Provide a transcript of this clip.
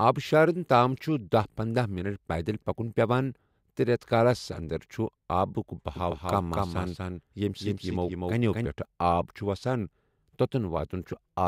آبشارن تام چھُ دہَ پندہَ منٹ پیدل پَکُن پٮ۪وان تہِ رٮ۪تہٕ کالِس انٛدر چھُ آبُک بہاؤ کم آسان ییمہِ سۭتۍ یِمَو کٔنٮیو پٮ۪ٹھ آب چھُ وَسان توٚتٮ۪ن واتُن چھُ